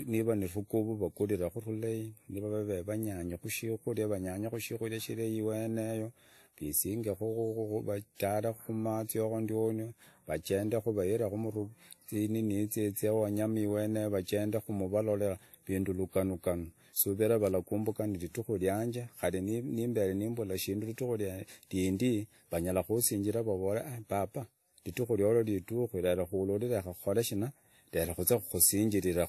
niiva ni ruguru mbagurireku talai, niva vanyanyiku shikuria vanyanyeku shimuria shilai rweneo visinge ku vatare ku mazi yoko ndiono wajende vaireku mu zinini zya wanyama iweno vajendeku nivalola vindu luganolugane sivilla vara kumbuka ni ridiku ryanje khari nimbere nimbula shindu ridiku rindii vanyara kusingiriza vavore baba ridiku ryoryo ridiku kulorisero kukore shina lelo kue kumusingireku